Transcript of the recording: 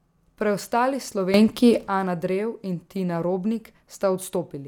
Preostali Slovenki Ana Drev in Tina Robnik sta odstopili.